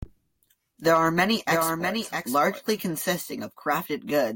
There are many exports, largely consisting of crafted goods